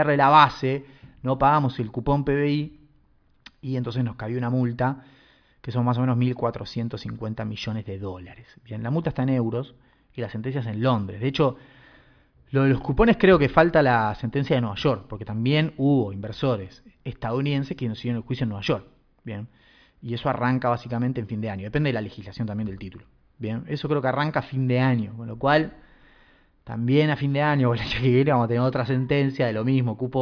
la base, no pagamos el cupón PBI y entonces nos cabía una multa que son más o menos 1.450 millones de dólares. Bien, la multa está en euros y la sentencia es en Londres. De hecho, lo de los cupones creo que falta la sentencia de Nueva York, porque también hubo inversores estadounidenses que siguieron el juicio en Nueva York. Bien. Y eso arranca básicamente en fin de año. Depende de la legislación también del título. Bien. Eso creo que arranca a fin de año, con lo cual también a fin de año o el que vamos a tener otra sentencia de lo mismo,